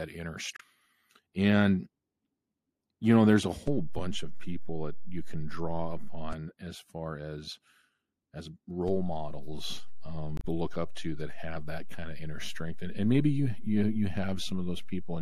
that inner strength. And, you know, there's a whole bunch of people that you can draw upon as far as as role models um, people look up to that have that kind of inner strength. And, and maybe you you you have some of those people in